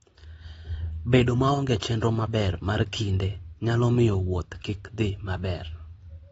Bedo maonge chenro maber mar kinde nyalo miyo wuoth kik dhi maber.